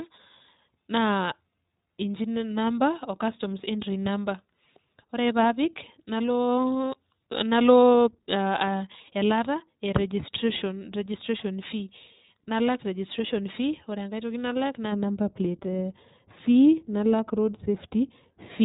naa, ingine number, customer entry number .ore ake pee apik, nalo elaata e registration fee nalak registration fee ore enkae nalak, naa number plate fee nalak road safety fee